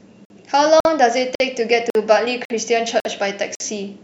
how long does it take to get to Bartley Christian Church by taxi